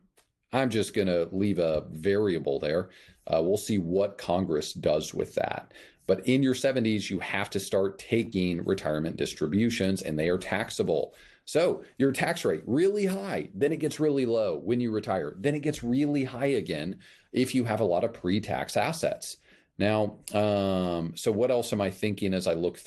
I'm just going to leave a variable there. Uh, we'll see what Congress does with that. But in your 70s, you have to start taking retirement distributions and they are taxable. So your tax rate really high, then it gets really low when you retire, then it gets really high again if you have a lot of pre tax assets. Now, um, so what else am I thinking as I look